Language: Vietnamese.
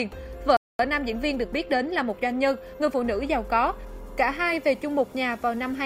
Vợ nam diễn viên được biết đến là một doanh nhân, người phụ nữ giàu có. Cả hai về chung một nhà vào năm